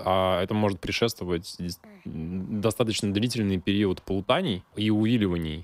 а это может предшествовать достаточно длительный период плутаний и увиливаний,